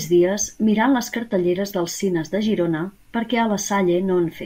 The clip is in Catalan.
dies mirant les cartelleres dels cines de Girona perquè a la Salle no en